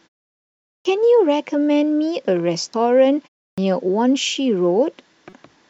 can you recommend me a restaurant near Wan Shih Road